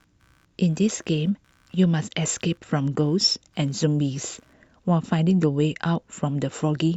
in this game you must escape from ghosts and zombies while finding the way out from the foggy